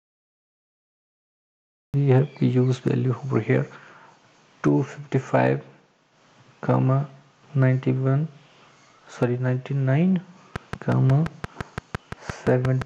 we have to use value over here 255 comma 91 sorry 99 comma